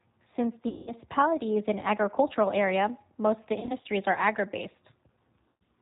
Since the municipality is an agricultural area, most of the industries are agri-based.